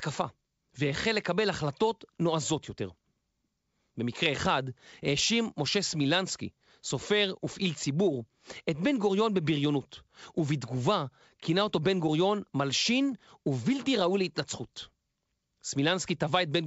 להתקפה, והחל לקבל החלטות נועזות יותר. במקרה אחד, האשים משה סמילנסקי, סופר ופעיל ציבור, את בן גוריון בבריונות, ובתגובה כינה אותו בן גוריון מלשין ובלתי ראוי להתנצחות. סמילנסקי תבע את בן